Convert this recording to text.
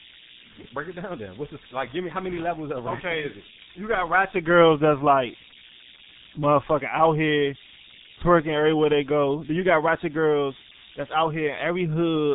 break it down then. What's this like? Give me how many levels of ratchet okay. is it? you got ratchet girls that's like motherfucker out here twerking everywhere they go. Then you got ratchet girls that's out here in every hood